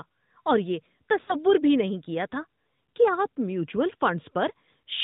اور یہ تصور بھی نہیں کیا تھا کہ آپ میوچوئل فنڈز پر